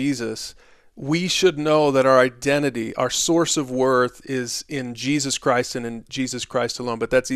Jesus, we should know that our identity, our source of worth, is in Jesus Christ and in Jesus Christ alone. But that's